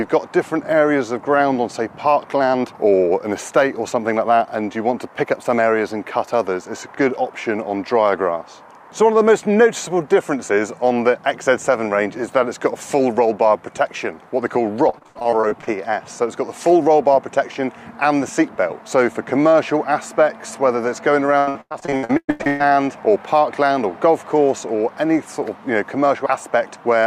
you've got different areas of ground on say say parkland or an estate or something like that and you want to pick up some areas and cut others, it's a good option on drier grass. So one of the most noticeable differences on the XZ7 range is that it's got full roll bar protection, what they call ROPS, R-O-P-S. So it's got the full roll bar protection and the seatbelt. So for commercial aspects, whether that's going around cutting amenity land or parkland or golf course or any sort of you know, commercial aspect where